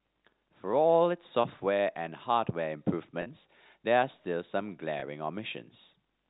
for all its software and hardware improvements there are still some glaring omissions